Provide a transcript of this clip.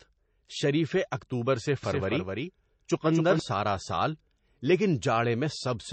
شریفے اکتوبر سے فروری، چقندر سارا سال، لیکن جاڑے میں سب سے